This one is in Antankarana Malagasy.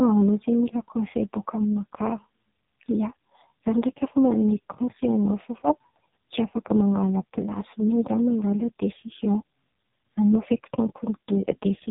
an̈ao zen̈y mila konsay bôka aminaka, ia za ndraiky afa manome konsay an̈ao fo fa tsy afaka mangala plasin̈ao za mangala desiziò, an̈ao feky tompon̈y de-